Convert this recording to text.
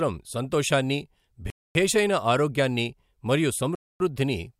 సంతోషాన్ని, భేషైన ఆరోగ్యాన్ని మరియు సమృద్ధిని